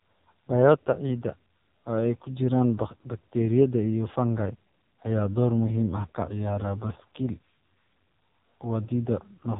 Biota ciidda, oo ay ku jiraan bakteeriyada iyo fungi, ayaa door muhiim ah ka ciyaara baaskiil wadida